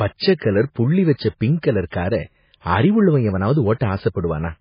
பச்ச கலர் புள்ளி வச்ச பிங்க் கலர் கார அறிவுள்ளவன் எவனாவது ஓட்ட ஆசைப்படுவானா?